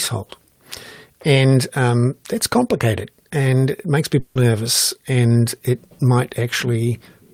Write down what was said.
leasehold. And um, that's complicated and it makes people nervous and it might actually